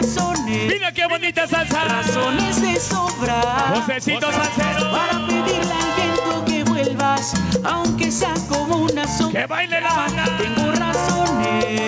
razones. Mira qué bonita salsa. Razones de sobra. Para pedirle al viento que vuelvas. Aunque sea como una sombra. Que baile la banda.